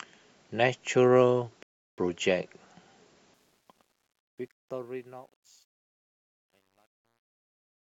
Natural Project Victorinoxs and London